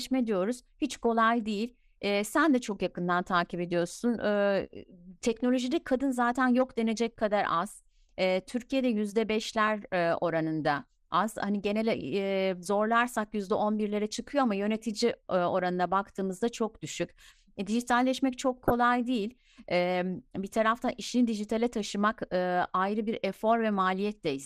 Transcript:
diyoruz. Hiç kolay değil. E, sen de çok yakından takip ediyorsun. E, teknolojide kadın zaten yok denecek kadar az. E, Türkiye'de yüzde beşler e, oranında az. Hani genel e, zorlarsak %11'lere çıkıyor ama yönetici e, oranına baktığımızda çok düşük. E, dijitalleşmek çok kolay değil. E, bir taraftan işini dijitale taşımak e, ayrı bir efor ve maliyet de